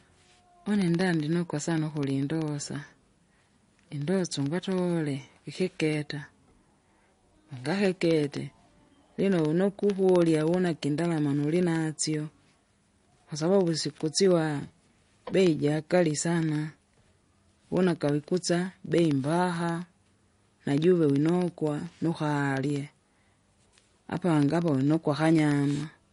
une nda ndinokwa sana ukuli indosa, indosa ungatole, ikiketa, ungakikete, lino wuno ukuhurya wunaki indalama nulinasyo. kwasababu kitsiwa, bei jakali sana, une akawikutsa bei mbaha, najuve winokwa nukalye, apa ngavo nukwa hanyama,